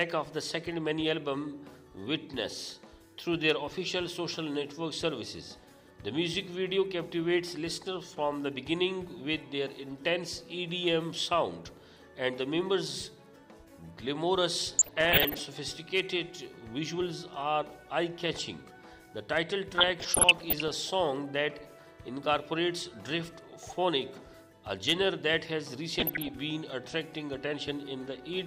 of the second mini album Witness, through their official social network services. The music video captivates listeners from the beginning with their intense EDM sound and the members' glamorous and sophisticated visuals are eye catching. The title track Shock is a song that incorporates drift phonk, a genre that has recently been attracting attention in the